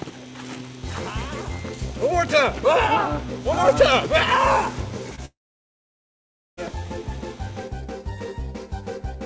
One more time. Ah! One more time. Ah! went.